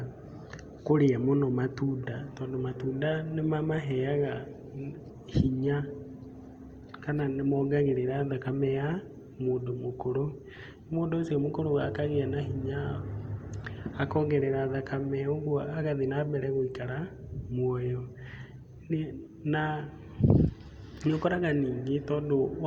kũrĩa mũno matunda tondũ matunda nĩ mamaheaga hi hinya, kana nĩ mongagĩrĩra thakame ya mũndũ mũkũrũ, mũndũ ũcio mũkũrũ akagĩa na hinya, akongerera thakame, ũguo agathiĩ na mbere gũikara muoyo. Na, nĩ ũkoraga ningĩ tondũ